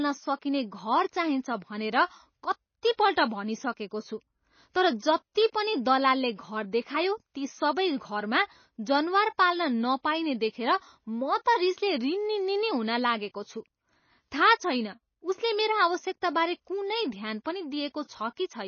सकिने घर चाहिन्छ भनेर कतिपल्ट भनिसकेको छु तर जति पनि दलालले घर देखायो ती सबै घरमा जनावर पाल्न नपाइने देखेर म त रिसले रिनिनिनी हुन लागेको छु। थाहा छैन उसले मेरा आवश्यकताबारे कुनै ध्यान पनि दिएको छ कि छैन।